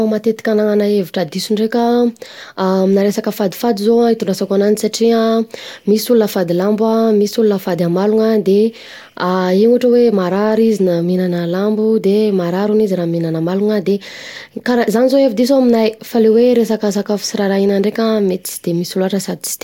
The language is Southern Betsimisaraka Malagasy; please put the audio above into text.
matetika ananana hevitra diso ndreka aminà resaka fadifady zao an itondrasako ananjy satria, misy olona fady lambo an, misy olona fady amalona; de iny ohatra hoe: marary izy na mihinana lambo, de marary hono izy raha mihinana amalona, kara- de zany zao hevi-diso aminahy, fa le hoe resaka sakafo tsy rarahina ndreka, mety tsy de misy loatra sady tsy